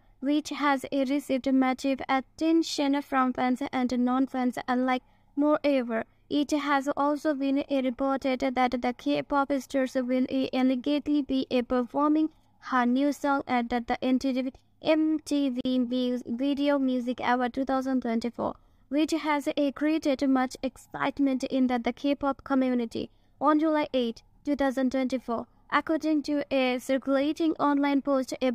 which has received massive attention from fans and non-fans alike. Moreover, it has also been reported that the K-pop stars will allegedly be performing her new song at the MTV Video Music Award 2024 which has created much excitement in the, the K-pop community. On July 8, 2024, according to a circulating online post, a